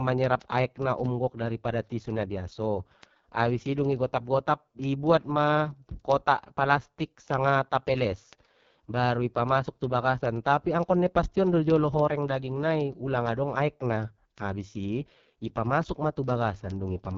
manyerap aek na um gok dari pada tisu na biaso abis i dung i gotap gotap i buat ma kotak palastik sanga tapeles baru i pamasuk tu bagasan tapi angkon na pastion do jolo horeng daging nai ulang adong aek na habis i ipamasuk ma tu bagasan dung i